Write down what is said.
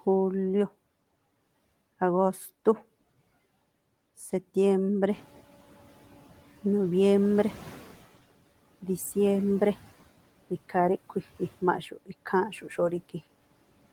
júliú, agóstú, setiémbré, nobiembré, disiémbré. Ikhaa ríꞌkhui̱ ejmaꞌxu̱ꞌ ikháa̱nꞌxu̱ꞌ xóóꞌ rí gii̱ꞌ.